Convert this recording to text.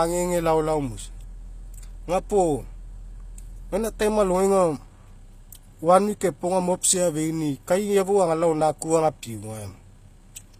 ala'agege lalao moisa. Gapuo gaina time alogai aga wan wik epo aga mobs eafeani'i kai iafou agalao naku agapiuga eoma moia.